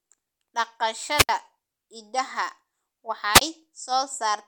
Dhaqashada idaha waxay soo saartaa